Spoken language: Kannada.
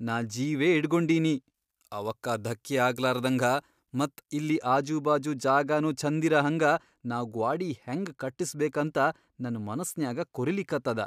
ನಾ ಜೀವೇ ಇಟ್ಗೊಂಡಿನಿ, ಅವಕ್ಕ ಧಕ್ಕಿ ಆಗ್ಲಾರ್ದ್ಹಂಗ ಮತ್ ಇಲ್ಲಿ ಆಜೂಬಾಜು ಜಾಗಾನೂ ಛಂದಿರಹಂಗ ನಾವ್ ಗ್ವಾಡಿ ಹೆಂಗ್ ಕಟ್ಟಸ್ಬೇಕಂತ ನನ್ ಮನಸ್ನ್ಯಾಗ ಕೊರಿಲಿಕತ್ತದ.